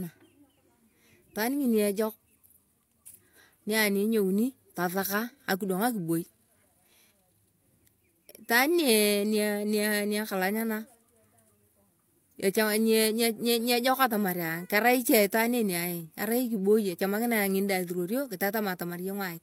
itwaan ngini ejok ni anienyosai tasaka akidwana akiboi itwaan ni ekalanyana emamnyejuk atamar. aah nyejuk cha itwaan en ah kiboye echomakina atamar